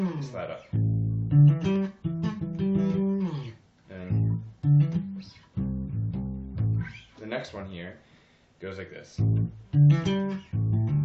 Slide up. And the next one here goes like this.